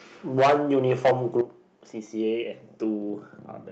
one uniform group c_c_a and two others